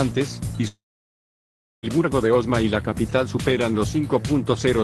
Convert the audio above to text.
habitantes, y Burgo de Osma y la capital superan los 5.000.